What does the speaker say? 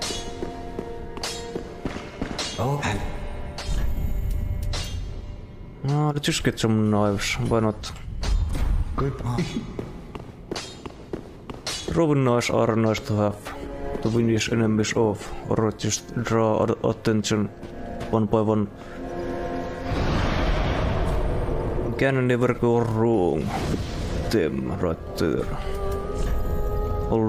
just get some knives, why not? Good. Rubbing knives are nice to have to win finish enemies off, or just draw attention one by one. Can never go wrong. Them right there. All